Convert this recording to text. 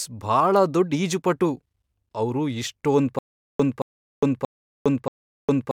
ಭಾಳ ದೊಡ್ಡ್ ಈಜುಪಟು. ಅವ್ರು ಇಷ್ಟೊಂದ್ ನಂಗಾಶ್ಚರ್ಯ